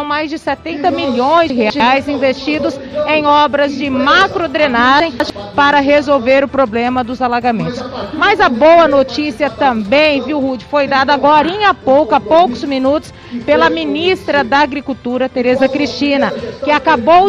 mais de 70 milhões de reais reais investidos em obras de macro drenagem para resolver o problema dos alagamentos. Mas a boa notícia também, viu, Rude, foi dada agora há pouco, há poucos minutos, pela ministra da Agricultura, Tereza Cristina, que acabou